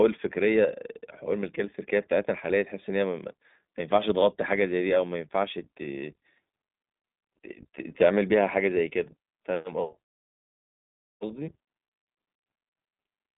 الفكريه حقوق الملكيه الفكريه بتاعتنا الحاليه تحس ان هي ما, ما ما ينفعش تغطي حاجه زي دي او ما ينفعش ت... ت... ت- تعمل بيها حاجه زي كده فاهم قصدي